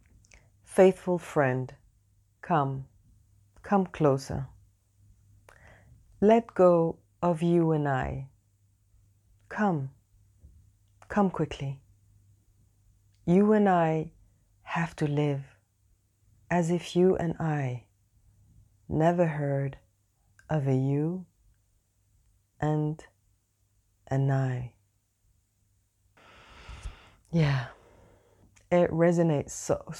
Faithful friend, come, come closer. Let go of you and I. Come, come quickly. You and I have to live as if you and I never heard of a you and an I. Yeah, it resonates so